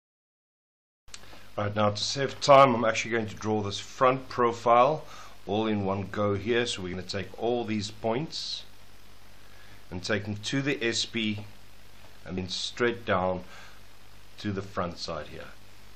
Right now to save time I'm actually going to draw this front profile all in one go here so we're going to take all these points and take them to the SP and then straight down to the front side here.